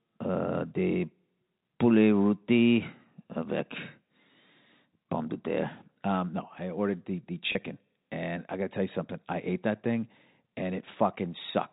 uh, des poulet roti avec pomme de terre. Um, no, I ordered the, the chicken. And I got to tell you something. I ate that thing and it fucking sucked.